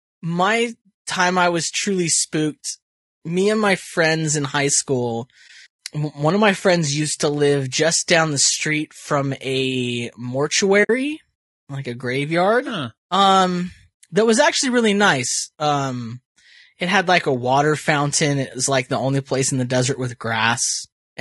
my time I was truly spooked. Me and my friends in high school. One of my friends used to live just down the street from a mortuary, like a graveyard. Huh. Um, that was actually really nice. Um, it had like a water fountain. It was like the only place in the desert with grass